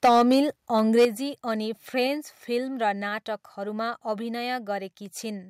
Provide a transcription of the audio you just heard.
तमिल, अङ्ग्रेजी अनि French film र नाटकहरूमा अभिनय गरेकी छिन्।